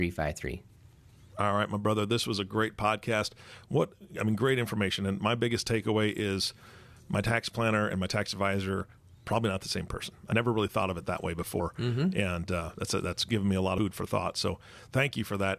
8353. All right, my brother, this was a great podcast. What I mean, great information. And my biggest takeaway is my tax planner and my tax advisor probably not the same person. I never really thought of it that way before, mm-hmm. and uh, that's a, that's given me a lot food for thought. So thank you for that,